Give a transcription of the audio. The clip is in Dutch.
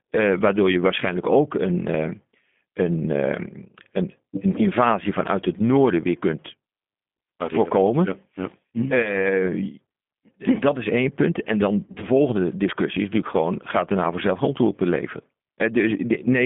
waardoor je waarschijnlijk ook een, een, een, een, invasie vanuit het noorden weer kunt voorkomen. Ja, ja dat is één punt. En dan de volgende discussie is natuurlijk gewoon: gaat de NAVO zelf grondroep beleven. Eh, dus, nee,